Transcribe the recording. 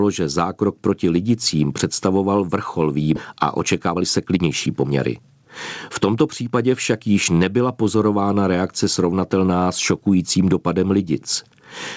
že zákrok proti lidicím představoval vrchol výjimečného a očekávali se klidnější poměry. V tomto případě však již nebyla pozorována reakce srovnatelná s šokujícím dopadem lidic.